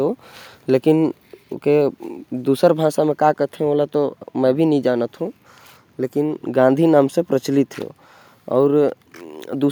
जानवर